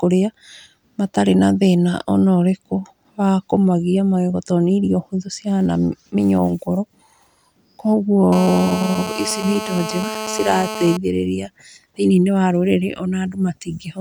kũrĩa, matarĩ na thĩna ona ũrĩkũ wa kũmagia magego, tondũ nĩ irio hũthũ cihana mĩnyongoro, kogwo ici nĩ indo njega cirateithĩrĩria, thĩiniĩ wa rũrĩrĩ ona andũ matingĩhũta,